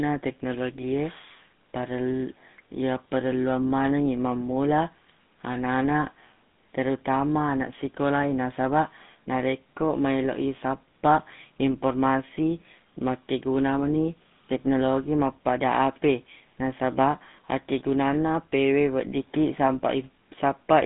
teknologie perel- yapparelluang manengngi mammula ananaq terutama ananaq sikola e nasabaq narekko maeloq i sappa inpormasi makkegunani teknologi mappada ape nasabaq akkegunanna apewe weddikki sampa in- sappa